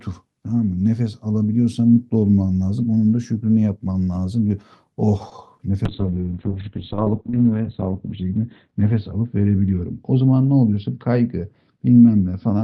lütuf. Tamam mı? Nefes alabiliyorsan mutlu olman lazım. Onun da şükrünü yapman lazım. Bir, oh nefes alıyorum çok şükür sağlıklıyım ve sağlıklı bir şekilde nefes alıp verebiliyorum. O zaman ne oluyorsun? Kaygı bilmem ne falan